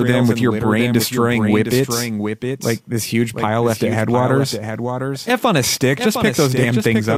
trails and litter them with your brain destroying whippets, like this huge pile left at headwaters. F on a stick, just pick those